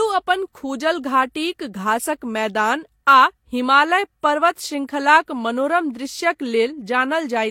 अपन खूजल घाटीक घासक मैदान आ हिमालय पर्वत शृङखलाक मनोरम दृश्यक लेल जानल जाइत